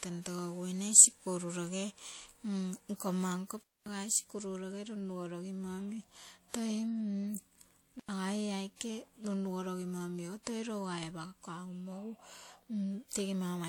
tontogokuine sikururoge nkomma nko porogai sikururoge runrugorogimo toi nagai ee aike runrugo rogimo omigo toi lougai opagemgu tege mau